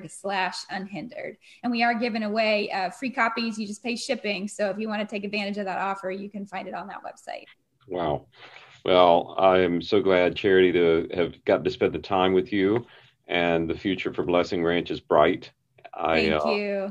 slash unhindered. And we are giving away uh, free copies. You just pay shipping. So if you want to take advantage of that offer, you can find it on that website. Wow. Well, I am so glad, Charity, to have gotten to spend the time with you. And the future for Blessing Ranch is bright. I, Thank uh, you. Uh,